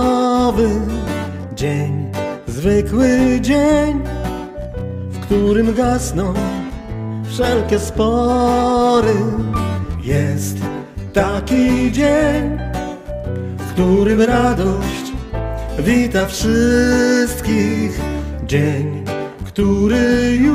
dzień, zwykły dzień, w którym gasną wszelkie spory. Jest taki dzień, w którym radość wita wszystkich, dzień, który